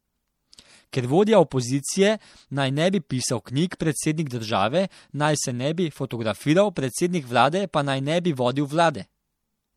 Ker vodja opozicije naj ne bi pisal knjig, predsednik države naj se ne bi fotografiral, predsednik vlade pa naj ne bi vodil vlade.